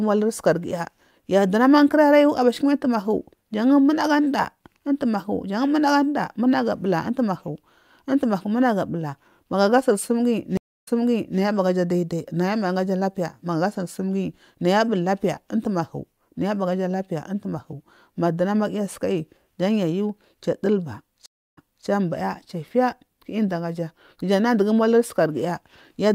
motir sukar giya ya dunaman kura rayu umtumahu jan munagu anunda umtumahu jan munagu anda jan munagu ga bula umtumahi munagu gabula magu aga su, sum guyu nayi mbu daidai nayi abugaja lapiya du sursun giyi umtumahu nayi bu lapiya umtumahi madunamagiya sukayi jan giyayu cha ndulba char mbaya char fiya kiyu udagaja kujana diugu motiri sukarigiya ya